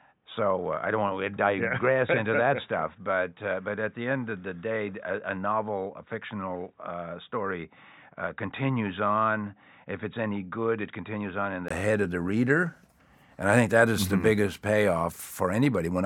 So uh, I don't want to digress yeah. into that stuff, but uh, but at the end of the day, a, a novel, a fictional uh, story, uh, continues on. If it's any good, it continues on in the head of the reader, and I think that is mm-hmm. the biggest payoff for anybody. When